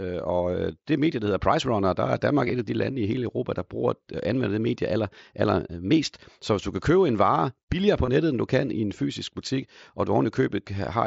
og det medie, der hedder Price Runner, der er Danmark et af de lande i hele Europa, der bruger anvender det medie aller, aller mest. Så hvis du kan købe en vare billigere på nettet, end du kan i en fysisk butik, og du oven købet har